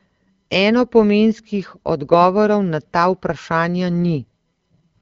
Enopomenskih odgovorov na ta vprašanja ni.